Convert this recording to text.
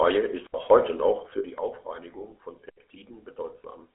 Reihe ist auch heute noch für die Aufreinigung von Peptiden bedeutsam.